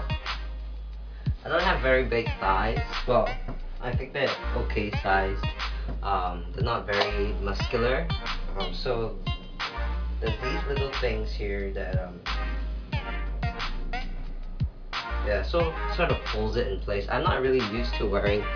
have very big thighs. Well, I think they're okay sized. Um, they're not very muscular. Um, so there's these little things here that um, yeah, so sort of pulls it in place. I'm not really used to wearing